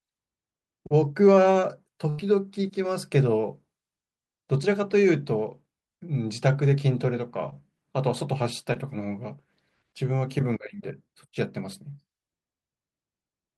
僕は時々行きますけど、どちらかというと、うん自宅で筋トレとか、あとは外走ったりとかの方が、自分は気分がいいんで、そっちやってますね。